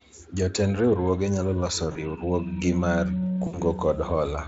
jotend riwruoge nyalo loso riwruog gi mar kungo kod hola